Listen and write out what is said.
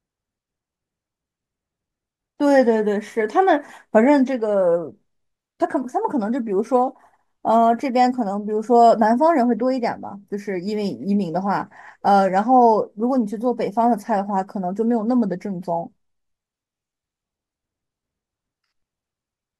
对对对，是他们，反正这个，他可他们可能就比如说，呃，这边可能比如说南方人会多一点吧，就是因为移民的话，呃，然后如果你去做北方的菜的话，可能就没有那么的正宗。